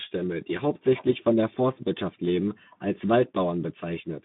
Volksstämme, die hauptsächlich von der Forstwirtschaft leben, als Waldbauern bezeichnet.